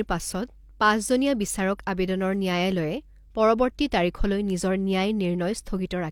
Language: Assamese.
পাছত, পাঁচজনীয়া বিচাৰক আবেদনৰ ন্যায়ালয়ে পৰৱৰ্তী তাৰিখলৈ নিজৰ ন্যায় নিৰ্ণয় স্থগিত